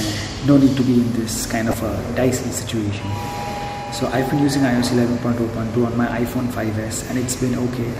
no need to be in this kind of a dicey situation so I've been using iOS 11.0.2 on my iPhone 5s and it's been okay.